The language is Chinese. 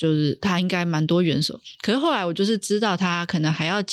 就是他应该蛮多元手。可是后来我就是知道他可能还要继